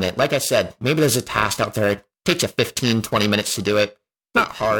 Like I said, maybe there's a task out there, takes you 15, 20 minutes to do it. Not hard,